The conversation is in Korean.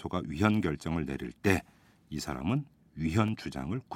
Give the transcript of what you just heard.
위헌 결정을 내릴 때 이 사람은 위헌 주장을